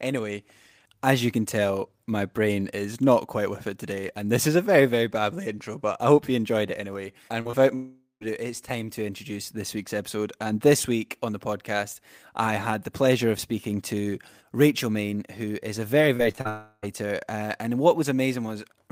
Anyway, as you can tell, my brain is not quite with it today, and this is a very, very badly intro, but I hope you enjoyed it anyway. And without ado, it's time to introduce this week's episode. And this week on the podcast, I had the pleasure of speaking to Rachel Main, who is a very, very talented writer. Uh, and what was amazing was